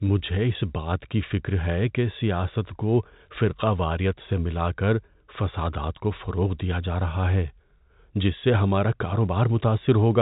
مجھے اس بات کی فکر ہے کہ سیاست کو فرقہ واریت سے ملا کر فسادات کو فروغ دیا جا رہا ہے جس سے ہمارا کاروبار متاثر ہوگا۔